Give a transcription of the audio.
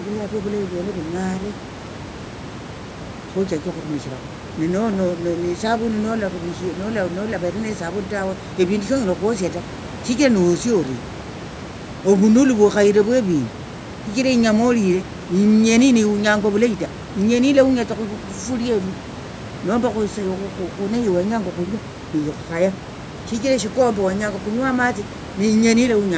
vilave ovulayi vwene ving'are khochache okhurumishirakho neno nesavuni nolarumishire nolavere nesavuni tawe evindu shonyala okhwosia ta shichira nowosie orio ovunulu vukhayire vwe vindu shichira inyama olire inyeni yino ihunyanga ovulayi ta inyeni ilahunyatsa khufulia efi nomba khusu khune yiwenyanga okhulia nikhukhaya shichira eshikombe wenyanga okhunywa amatsi ne inyeni ilahunyangakhu.